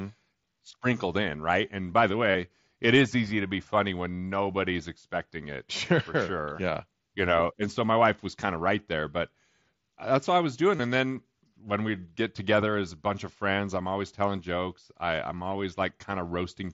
sprinkled in, right? And by the way, it is easy to be funny when nobody's expecting it, sure. for sure. Yeah. You know, and so my wife was kind of right there, but uh, that's what I was doing. And then when we get together as a bunch of friends, I'm always telling jokes. I, I'm always like kind of roasting